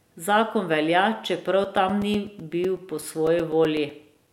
Zakon velja, čeprav tam ni bil po svoji volji.